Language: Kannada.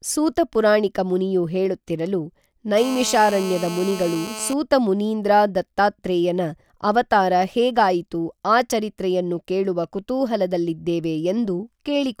ಸೂತಪುರಾಣಿಕ ಮುನಿಯು ಹೇಳುತ್ತಿರಲು ನೈಮಿಷಾರಣ್ಯದ ಮುನಿಗಳು ಸೂತ ಮುನೀಂದ್ರಾ ದತ್ತಾತ್ರೇಯನ ಅವತಾರ ಹೇಗಾಯಿತು ಆ ಚರಿತ್ರೆಯನ್ನು ಕೇಳುವ ಕುತೂಹಲದಲ್ಲಿದ್ದೇವೆ ಎಂದು